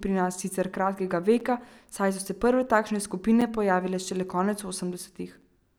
pri nas sicer kratkega veka, saj so se prve takšne skupine pojavile šele konec osemdesetih.